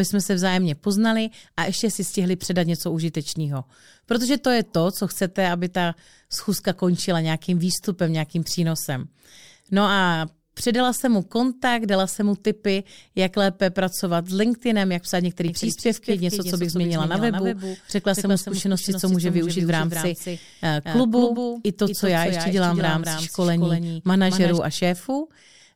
jsme se vzájemně poznali a ještě si stihli předat něco užitečného. Protože to je to, co chcete, aby ta schůzka končila nějakým výstupem, nějakým přínosem. No a Předala jsem mu kontakt, dala jsem mu tipy, jak lépe pracovat s LinkedInem, jak psát některé příspěvky, něco, co bych změnila na webu. Řekla jsem mu zkušenosti, co může využít v rámci eh, klubu, i to, co já ještě dělám v rámci školení manažerů a šéfů.